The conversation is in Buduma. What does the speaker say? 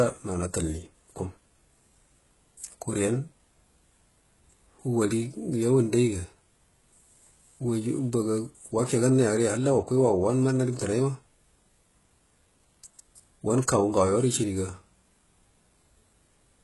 nan natalai ku kiren hugo ri ngu yawundaiga waju mbaga wakegangi re halla wau wanu madunta raima wan ka gu ngaa yuru ishaiiga